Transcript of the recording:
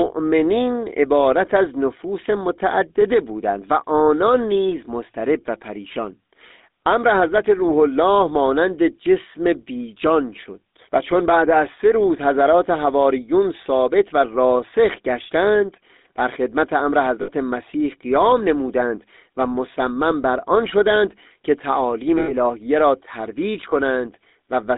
مؤمنین عبارت از نفوس متعدده بودند و آنان نیز مسترب و پریشان امر حضرت روح الله مانند جسم بیجان شد و چون بعد از سه روز حضرات هواریون ثابت و راسخ گشتند بر خدمت امر حضرت مسیح قیام نمودند و مصمم بر آن شدند که تعالیم الهیه را ترویج کنند و